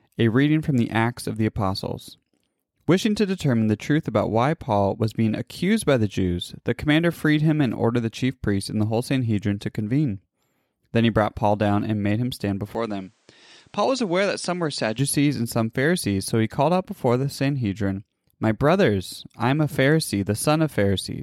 A reading from the Acts of the Apostles. Wishing to determine the truth about why Paul was being accused by the Jews, the commander freed him and ordered the chief priests and the whole Sanhedrin to convene. Then he brought Paul down and made him stand before them. Paul was aware that some were Sadducees and some Pharisees, so he called out before the Sanhedrin, My brothers, I am a Pharisee, the son of Pharisees.